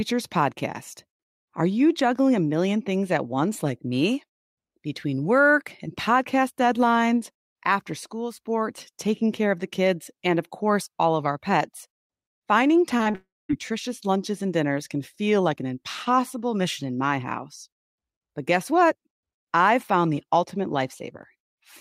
creatures podcast are you juggling a million things at once like me between work and podcast deadlines after school sports, taking care of the kids, and of course, all of our pets. Finding time to nutritious lunches and dinners can feel like an impossible mission in my house. But guess what? I've found the ultimate lifesaver